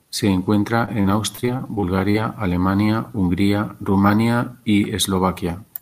Se encuentra en Austria, Bulgaria, Alemania, Hungría Rumania y Eslovaquia.